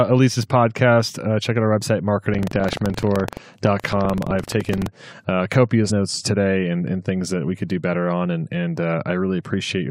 Ilise's podcast. Uh, check out our website, marketing-mentor.com. I've taken uh, copious notes today and, and things that we could do better on, and and uh, I really appreciate your